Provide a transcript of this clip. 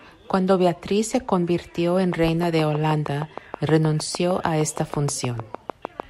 Cuando Beatriz se convirtió en reina de Holanda, renunció a esta función.